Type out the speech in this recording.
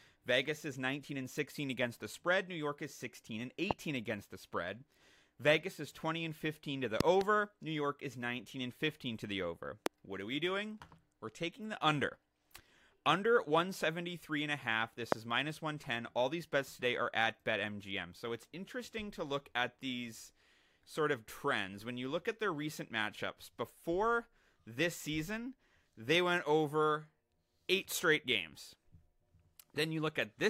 Vegas is 19 and 16 against the spread, New York is 16 and 18 against the spread. Vegas is 20 and 15 to the over. New York is 19 and 15 to the over. What are we doing? We're taking the under. Under 173 and a half. This is minus 110. All these bets today are at BetMGM. So it's interesting to look at these sort of trends. When you look at their recent matchups before this season, they went over eight straight games. Then you look at this